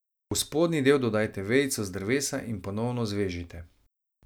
V spodnji del dodajte vejico z drevesa in ponovno zvežite.